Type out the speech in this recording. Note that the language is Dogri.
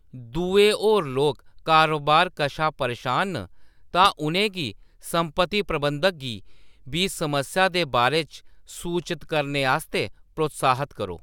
दुए होर लोक कारोबार कशा परेशान न, तां उʼनें गी सम्पत्ति प्रबंधक गी बी समस्या दे बारे च सूचत करने आस्तै प्रोत्साह्‌त करो।